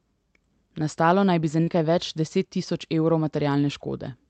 Nastalo naj bi za nekaj več deset tisoč evrov materialne škode.